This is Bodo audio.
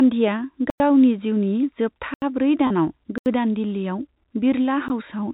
गान्धीआ गावनि जिउनि जोबथा ब्रै दानाव गोदान दिल्लीआव बिड़ला हाउसआव